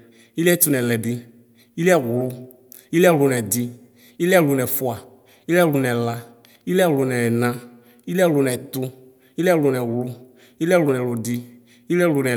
iliɛtʋ nɛlɛdi iliɛwlʋ iliɛwlʋ nɛdi iliɛwlʋ nɛfʋa iliɛwlʋ nɛla iliɛwlʋ nɛna iliɛwlʋ nɛtʋ iliɛwlʋ nɛwlʋ iliɛwlʋ nɛwlʋdi iliɛwlʋ